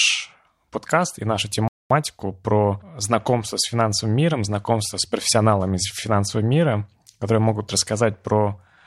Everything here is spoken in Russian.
подкаст и нашу тематику про знакомство с финансовым миром, знакомство с профессионалами из финансового мира, которые могут рассказать про